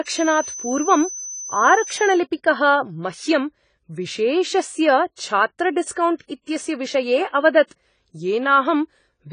आरक्षणात् पूर्वम् आरक्षणलिपिकः मह्यं विशेषस्य छात्रडिस्कौण्ट् इत्यस्य विषये अवदत् येनाहं